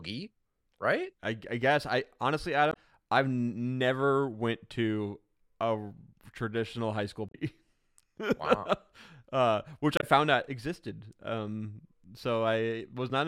Bogey, right? I, I guess I honestly, Adam, I've never went to a traditional high school party. Wow. uh, which found out existed. Um, so I was not